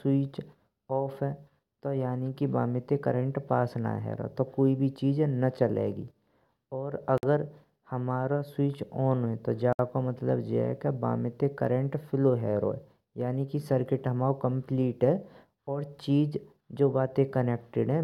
Switch off है तो यानि कि वा में ते करंट पास नै है रहो, तो कोई भी चीज नै चलेगी और अगर हमारो स्विच ऑन है। तो जाको मतलब जे है कि वा में ते करंट फ्लो है रहो है। यानि कि सर्किट हमारो कम्प्लीट है, और चीज जो बाते कनेक्टेड हैं